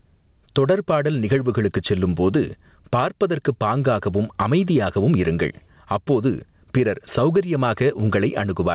தொடர்பாடல் நிகழ்வுகளுக்குச் செல்லும்போது பார்ப்பதற்குப் பாங்காகவும் அமைதியாகவும் இருங்கள், அப்போது பிறர் சௌகரியமாக உங்களை அணுகுவார்கள்.